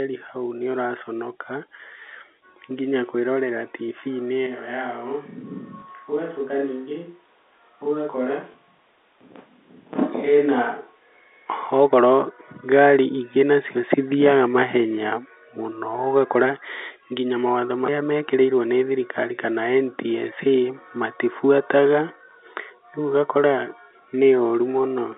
hau nĩ ũraconoka nginya kwĩrorera TV-inĩ ĩyo yao. Ũgacoka ningĩ ũgakora hena okorwo ngari ingĩ nacio ithiaga mahenya mũno ũgakora nginya mawatho marĩa mekĩrĩirwo nĩ thirikari kana NTSA matibuataga. Rĩu ũgakora nĩ ũru mũno